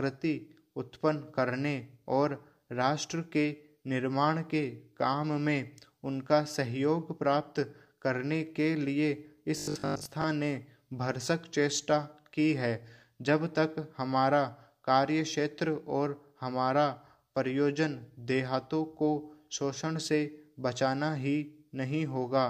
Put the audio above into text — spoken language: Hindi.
जागृति उत्पन्न करने और राष्ट्र के निर्माण के काम में उनका सहयोग प्राप्त करने के लिए इस संस्था ने भरसक चेष्टा की है जब तक हमारा कार्य क्षेत्र और हमारा प्रयोजन देहातों को शोषण से बचाना ही नहीं होगा